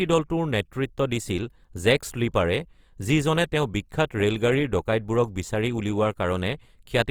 দলটোৰ নেতৃত্ব দিছিল জেক স্লিপাৰে, যিজনে তেওঁ বিখ্যাত ৰেলগাড়ীৰ ডকাইতবোৰক বিচাৰি উলিওৱা কাৰণে খ্যাতি